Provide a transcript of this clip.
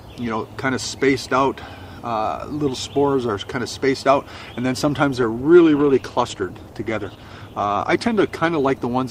you know, kind of spaced out. Uh, little spores are kind of spaced out and then sometimes they're really, really clustered together. Uh, I tend to kind of like the ones